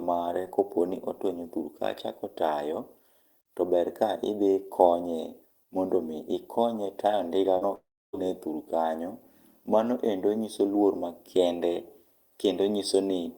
mare koponi otwenyo thur kacha kotayo, to ber ka idhi ikonye mondo mi ikonye tayo ndigano igolne e thur kanyo. Mano endo nyiso luor makende kendo nyiso ni